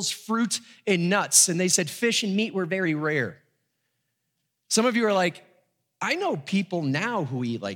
fruit, and nuts. And they said fish and meat were very rare. Some of you are like, I know people now who eat like